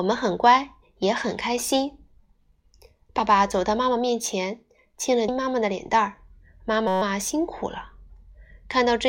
们很乖，也很开心。”爸爸走到妈妈面前，亲了妈妈的脸蛋儿，妈妈辛苦了。看到这